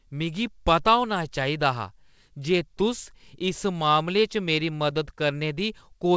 मिगी पता होना चाहिदा हा जे तुस इस मामले च मेरी मदद करने दी